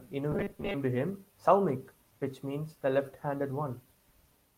Inuit named him "Saumik," which means "the left-handed one".